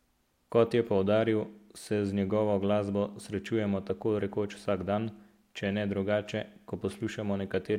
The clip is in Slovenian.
Kot je poudaril, se z njegovo glasbo srečujemo tako rekoč vsak dan, če ne drugače, ko poslušamo nekatere